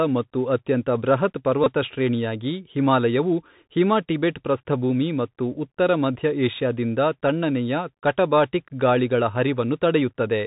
ಮತ್ತು ಅತ್ಯಂತ ಬೃಹತ್ ಪರ್ವತ ಶ್ರೇಣಿಯಾಗಿ, ಹಿಮಾಲಯವು ಹಿಮ ಟಿಬೆಟ್ ಪ್ರಸ್ಥಭೂಮಿ ಮತ್ತು ಉತ್ತರ ಮಧ್ಯ ಏಷ್ಯಾದಿಂದ ತಣ್ಣನೆಯ ಕಟಬಾಟಿಕ್ ಗಾಳಿಗಳ ಹರಿವನ್ನು ತಡೆಯುತ್ತದೆ.